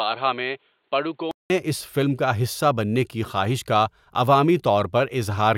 بارہ میں، پڈوکون نے اس فلم کا حصہ بننے کی خواہش کا عوامی طور پر اظہار